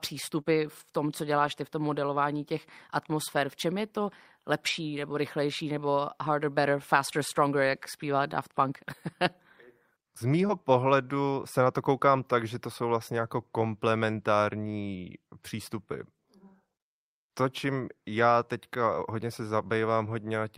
přístupy v tom, co děláš ty v tom modelování těch atmosfér? V čem je to lepší nebo rychlejší nebo harder, better, faster, stronger, jak zpívá Daft Punk. Z mýho pohledu se na to koukám tak, že to jsou vlastně jako komplementární přístupy. To, čím já teďka hodně se zabývám, hodně nad tím